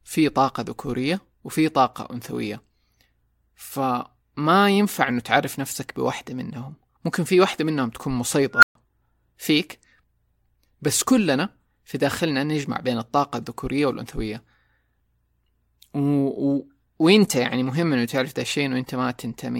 في طاقة ذكورية وفي طاقة أنثوية فما ينفع إنه تعرف نفسك بواحدة منهم ممكن في واحدة منهم تكون مسيطرة فيك بس كلنا في داخلنا نجمع بين الطاقة الذكورية والأنثوية و... و... وانت يعني مهم انه تعرف ذا الشيء انه انت ما تنتمي